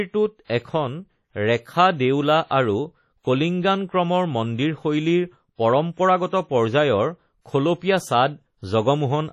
মন্দিৰটোত এখন ৰেখা দেউলা আৰু কলিঙ্গান ক্ৰমৰ মন্দিৰ শৈলীৰ পৰম্পৰাগত পৰ্য্যায়ৰ খলপীয়া ছাদ জগমোহন